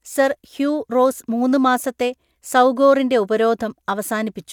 Sir Hugh Rose മൂന്ന് മാസത്തെ സൌഗോറിന്‍റെ ഉപരോധം അവസാനിപ്പിച്ചു.